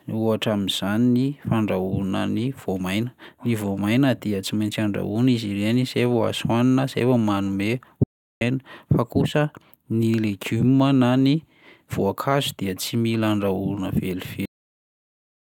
ohatra amin'izany ny fandrahoana ny voamaina, ny voamaina dia tsy maintsy andrahoina izy ireny zay vao azo hohanina zay vao manome otrikaina, fa kosa ny legioma na ny voankazo dia tsy mila andrahoana velively hohanina